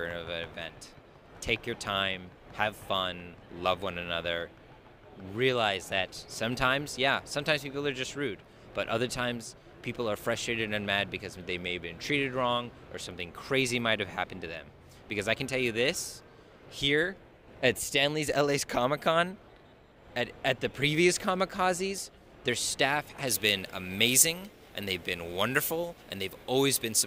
of an event. Take your time, have fun, love one another, realize that sometimes, yeah, sometimes people are just rude, but other times people are frustrated and mad because they may have been treated wrong or something crazy might have happened to them. Because I can tell you this here at Stan Lee's LA's Comic Con, at, at the previous Comikazes, their staff has been amazing and they've been wonderful and they've always been